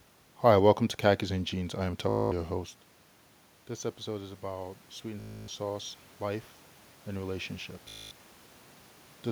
Hi, welcome to Khakis and Jeans. I am Tukwa, your host. This episode is about sweet and sauce, life, and relationships. The